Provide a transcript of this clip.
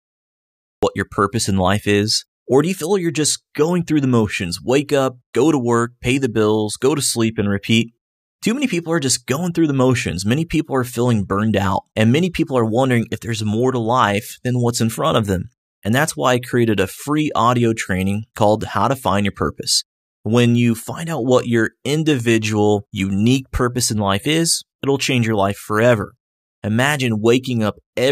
what your purpose in life is? Or do you feel you're just going through the motions? Wake up, go to work, pay the bills, go to sleep, and repeat? Too many people are just going through the motions. Many people are feeling burned out, and many people are wondering if there's more to life than what's in front of them. And that's why I created a free audio training called How to Find Your Purpose. When you find out what your individual, unique purpose in life is, it'll change your life forever. Imagine waking up